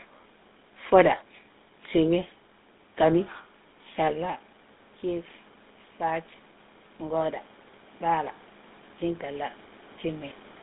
ffoda, gsibi, ghabi, gtahla, gjiif, faaj, ngooda, gtahla, gjintahla, gjimin